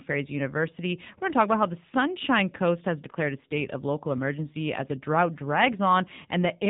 Fraser University. We're going to talk about how the Sunshine Coast has declared a state of local emergency as a drought drags on and the